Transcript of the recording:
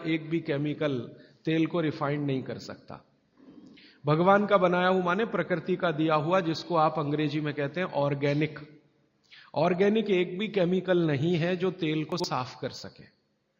एक भी केमिकल तेल को रिफाइंड नहीं कर सकता भगवान का बनाया हुआ माने प्रकृति का दिया हुआ जिसको आप अंग्रेजी में कहते हैं ऑर्गेनिक ऑर्गेनिक एक भी केमिकल नहीं है जो तेल को साफ कर सके